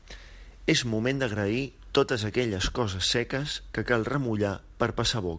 És moment d'agrair totes aquelles coses seques que cal remullar per a passar